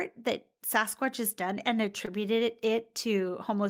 that Sasquatch has done and attributed it to Homo